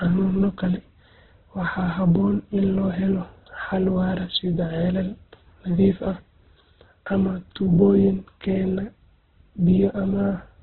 xanuunno kale. Waxaa habboon in loo helo xal waara sida ceelal nadiif ah ama tuubooyin keena biyo ammaan